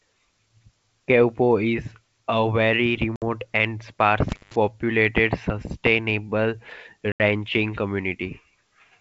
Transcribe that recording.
Kaupo is a very remote and sparsely populated sustainable ranching community.